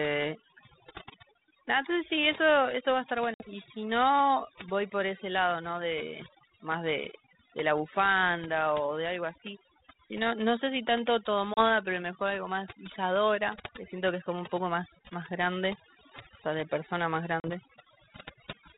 Eh, nada, entonces sí, eso, eso va a estar bueno. Y si no, voy por ese lado, ¿no? De más de, de la bufanda o de algo así. Si no, no sé si tanto todo moda, pero mejor algo más Isadora, que siento que es como un poco más, más grande, o sea, de persona más grande.